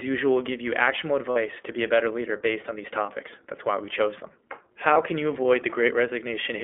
usual, we'll give you actionable advice to be a better leader based on these topics. That's why we chose them how can you avoid the great resignation